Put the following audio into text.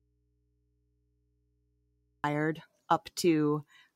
required up to